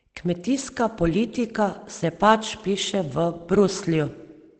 Kmetijska politika se pač piše v Bruslju.